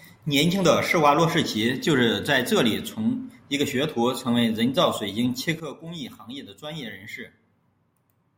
年轻的施华洛世奇就是在这里从一个学徒成为人造水晶切割工艺行业的专业人士。